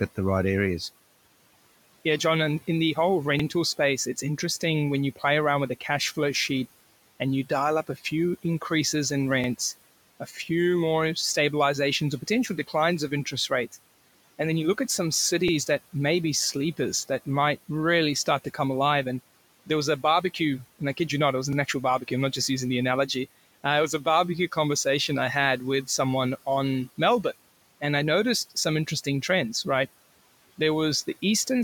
at the right areas. Yeah, John, and in the whole rental space, it's interesting when you play around with a cash flow sheet and you dial up a few increases in rents, a few more stabilizations or potential declines of interest rates. And then you look at some cities that may be sleepers that might really start to come alive. And there was a barbecue, and I kid you not, it was an actual barbecue. I'm not just using the analogy. Uh, it was a barbecue conversation I had with someone on Melbourne. And I noticed some interesting trends, right? there was the eastern